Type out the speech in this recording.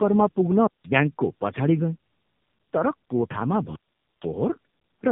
लकरमा पुग्न ब्याङ्कको पछाडि गएँ, तर कोठामा फोहोर र